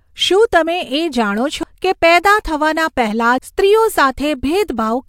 શું તમે એ જાણો છો કે પેદા થવાના પહેલાં સ્ત્રીઓ સાથે ભેદભાવ